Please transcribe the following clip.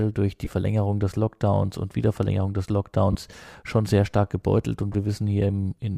durch die Verlängerung des Lockdowns und Wiederverlängerung des Lockdowns schon sehr stark gebeutelt. Und wir wissen hier im, in,